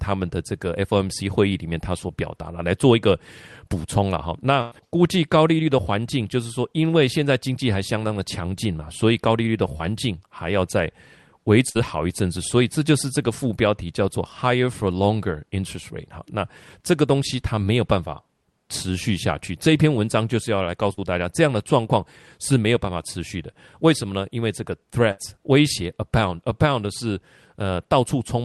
他们的这个 FOMC 会议里面他所表达的，来做一个补充了哈。那估计高利率的环境，就是说因为现在经济还相当的强劲嘛，所以高利率的环境还要在。维持好一阵子，所以这就是这个副标题叫做 higher for longer interest rate。好，那这个东西它没有办法持续下去。这一篇文章就是要来告诉大家，这样的状况是没有办法持续的。为什么呢？因为这个 threats 威胁 abound，abound 是呃到处充